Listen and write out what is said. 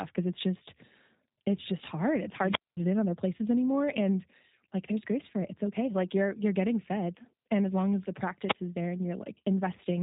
stuff cuz it's just it's just hard. It's hard it in other places anymore and like there's grace for it. It's okay. Like you're you're getting fed and as long as the practice is there and you're like investing